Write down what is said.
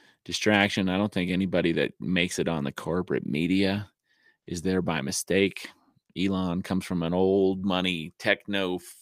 distraction. I don't think anybody that makes it on the corporate media is there by mistake. Elon comes from an old money technocrat